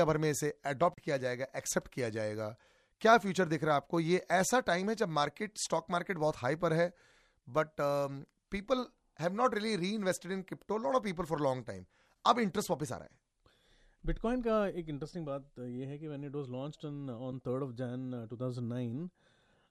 भर में इसे अडॉप्ट किया जाएगा एक्सेप्ट किया जाएगा क्या फ्यूचर दिख रहा है आपको ये ऐसा टाइम है जब मार्केट स्टॉक मार्केट बहुत हाई पर है but people have not really reinvested in crypto lot of people for long time अब इंटरेस्ट वापस आ रहा है बिटकॉइन का एक इंटरेस्टिंग बात ये है कि when it was launched on on 3rd of Jan 2009